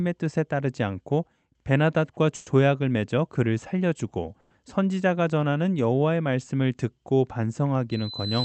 뜻에 따르지 않고 베나닷과 조약을 맺어 그를 살려주고 선지자가 전하는 여호와의 말씀을 듣고 반성하기는커녕